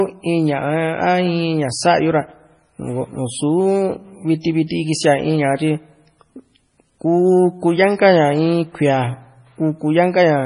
in ñaa a in ñá sa´yo u´suu viti viti kísia´ña in ña´a tyi kú kuyanka ña in kuía kú kuyanka ña